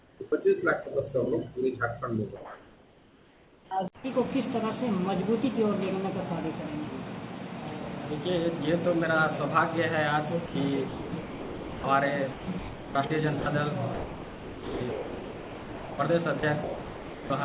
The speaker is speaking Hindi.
तो पच्चीस लाख सदस्य हम लोग पूरे झारखंड में बनाए हाँ, को किस तरह से मजबूती की ओर लेने का कार्य करेंगे देखिए ये तो मेरा सौभाग्य है आज कि हमारे राष्ट्रीय जनता दल के प्रदेश अध्यक्ष जो